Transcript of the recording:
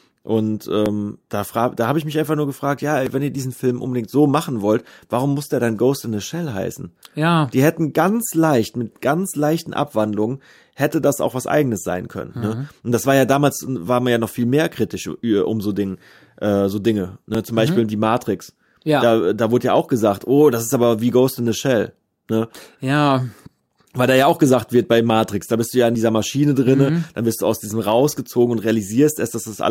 Und ähm, da, da habe ich mich einfach nur gefragt, ja, wenn ihr diesen Film unbedingt so machen wollt, warum muss der dann Ghost in the Shell heißen? Ja. Die hätten ganz leicht, mit ganz leichten Abwandlungen, hätte das auch was eigenes sein können. Ne? Mhm. Ne? Und das war ja damals, war man ja noch viel mehr kritisch äh, um so, Ding, äh, so Dinge. Ne? Zum mhm. Beispiel mhm. die Matrix. Ja. Da, da wurde ja auch gesagt, oh, das ist aber wie Ghost in the Shell. Ne? Ja weil da ja auch gesagt wird bei Matrix, da bist du ja in dieser Maschine drinne, mhm. dann wirst du aus diesem rausgezogen und realisierst erst, dass das